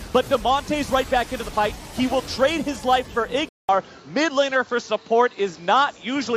But Damonte's right back into the fight. He will trade his life for Ignar. Mid laner for support is not usually